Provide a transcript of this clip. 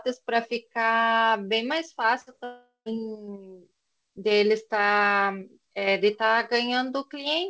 para ficar bem mais fácil dele estar, eh, de estar ganhando clientes,